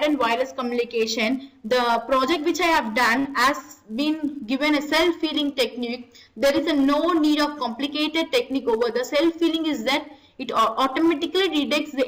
and wireless communication the project which I have done has been given a self-healing technique there is a no need of complicated technique over the self-healing is that it automatically detects the